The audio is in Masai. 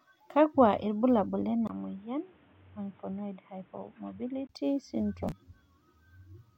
kakua irbulabol lena moyian Marfanoid hypermobility syndrome?